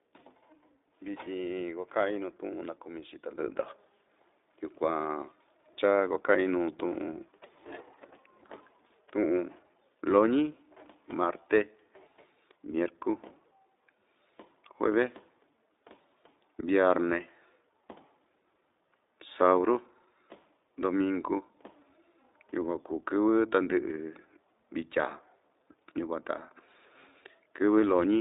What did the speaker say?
Vityin kaꞌin nuu tuꞌun nakumi chi tandɨꞌɨ‑ndo, yukuan cha kuaꞌaꞌin nuu tuꞌun tuꞌun loñi, marte, ñerku, jueve, viarne, sauru, domingu yukuan kuu kɨvɨ tandɨꞌɨ vitya yukuan ta kɨvɨ loñi